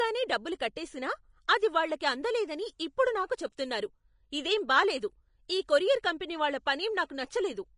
డబ్బులు కట్టేసినా, అది వాళ్ళకి అందలేదని ఇప్పుడు నాకు చెప్తున్నారు! ఇదేం బాలేదు. ఈ కొరియర్ కంపెనీ వాళ్ళ పనేం నాకు నచ్చలేదు.